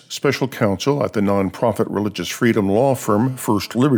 special counsel at the nonprofit religious freedom law firm First Liberty,